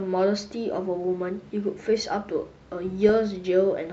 modesty of a woman he could face up to a year's jail and a